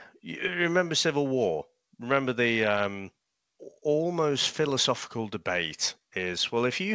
you eh, remember Civil War, remember the um, almost philosophical debate is well, if you